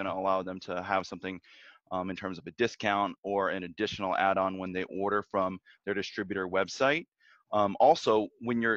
to allow them to have something um, in terms of a discount or an additional add on when they order from their distributor website. Um, also, when you're